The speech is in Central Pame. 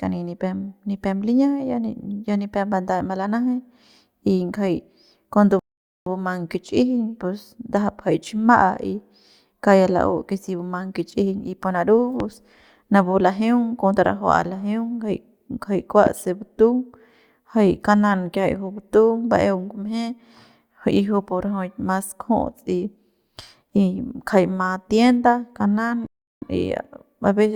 kani nipem nipem liñajay ya nipep mbandach malanajay y ngjai cuando bumang kich'ijiñ pus ndajap jay chi ma'a kauk ya la'u que si bumang kich'ijiñ y pu naru pus napu lajeung cuando rajua lajeung jay ngajay kuase butung jay kanan kiajay juy butung ba'eung ngumjey kujupu rajuik mas kjuts y y kjay ma tienda kanan y a veces